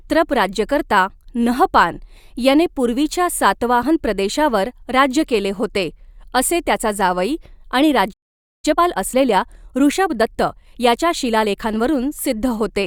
क्षत्रप राज्यकर्ता नहपान याने पूर्वीच्या सातवाहन प्रदेशावर राज्य केले होते, असे त्याचा जावई आणि राज्यपाल असलेल्या ऋषभदत्त याच्या शिलालेखांवरून सिद्ध होते.